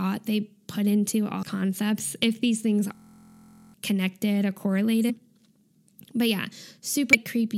thought they put into all concepts if these things connected or correlated. But yeah, super like